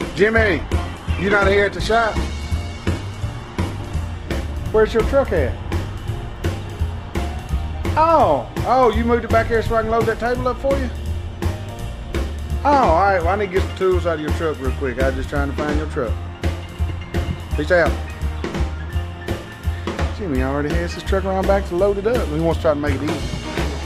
Jimmy, you not here at the shop? Where's your truck at? Oh, oh, you moved it back here so I can load that table up for you? Oh, all right. Well, I need to get some tools out of your truck real quick. I was just trying to find your truck. Peace out. Jimmy already has his truck around back to load it up. He wants to try to make it easy.